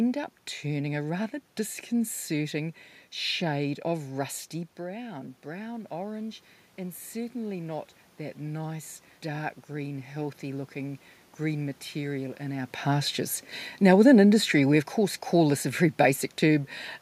end up turning a rather disconcerting shade of rusty brown, brown orange, and certainly not that nice dark green, healthy looking green material in our pastures. Now, within industry, we of course call this a very basic term